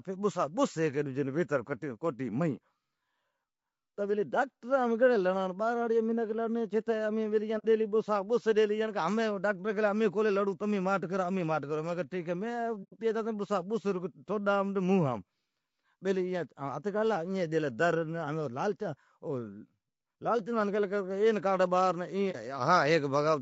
بسا بس کوٹھی مین تو بیلی ڈاکٹرام کیڑی لڑڑ، بھراڑی جی منکھ لڑنی جی چھتی۔ بیلی امین ایان ڈیلی بوسا بس ،ڈاکٹری کیلی ھمین تمین ماٹھ کرا یمن کونی لی لڑون۔ منین ھیکی کوٹھی مئین ناکھلا، مانجا بھاوا لالچندان کیلی این کاڈ بار ھا ھیک بغاوتے